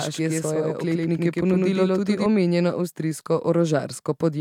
Hrvaški je svoje oklepnike ponudilo tudi omenjeno avstrijsko orožarsko